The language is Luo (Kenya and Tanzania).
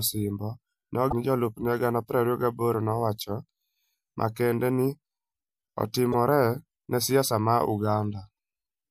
osimbo, ne ne jolupne 28,000 ni wach moro makende ne otimore ne siasa ma Uganda.